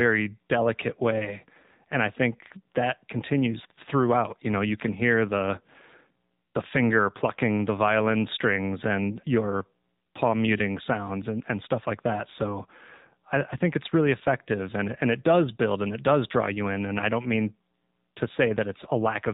very delicate way. And I think that continues throughout. You know, you can hear the the finger plucking the violin strings and your palm muting sounds and, and stuff like that. So I, I think it's really effective and and it does build and it does draw you in. And I don't mean to say that it's a lack of